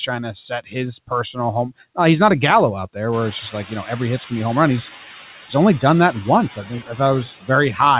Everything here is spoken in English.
trying to set his personal home. No, he's not a Gallo out there where it's just like you know every hit's gonna be home run. He's he's only done that once. I think I thought it was very high